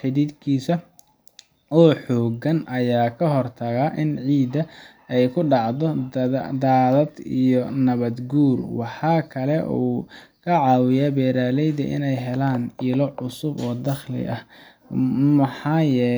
xididkiisa oo xooggan ayaa ka hortaga in ciidda ay ku dhacdo daadad iyo nabaad-guur. Waxa kale oo uu ka caawiyaa beeraleyda inay helaan ilo cusub oo dakhli ah, maxaa yeelay